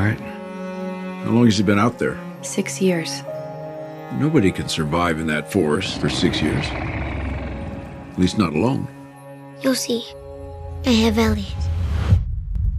heart. How long has he been out there? six years. Nobody can survive in that forest for six years. At least not alone. You'll see. I have Elliott.